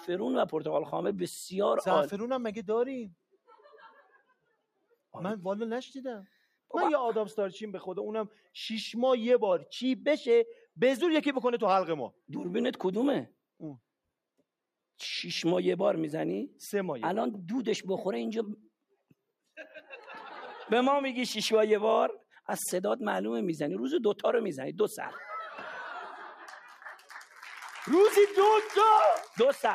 و پرتغال خامه بسیار زعفرون هم مگه داریم آره. من والا نشدیدم من یه آدم ستارچین به خدا اونم شیش ماه یه بار چی بشه به زور یکی بکنه تو حلق ما دوربینت کدومه اون. شیش ماه یه بار میزنی؟ سه ماه الان دودش بخوره اینجا به ما میگی شیش ماه یه بار از صداد معلومه میزنی روز دوتا رو میزنی دو سر روزی دو تا دو سر